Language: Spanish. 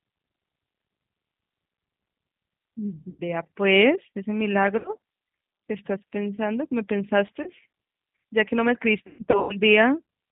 Vea pues, ese milagro que estás pensando, ¿me pensaste? Ya que no me escribiste en todo el día,